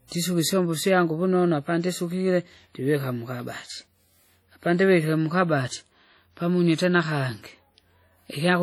ndisuka isyombo fyangu vunonu apandisukile, ndivika mukabati, apandivikile mukabati, pamunyi tena kangi, ikyakura